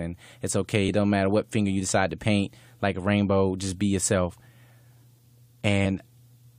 And it's okay, it don't matter what finger you decide to paint, like a rainbow, just be yourself and